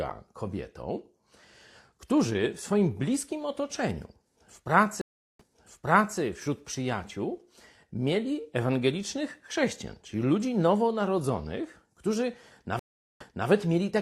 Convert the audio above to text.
kobietą, którzy w swoim bliskim otoczeniu, w pracy, wśród przyjaciół, mieli ewangelicznych chrześcijan, czyli ludzi nowonarodzonych, którzy nawet mieli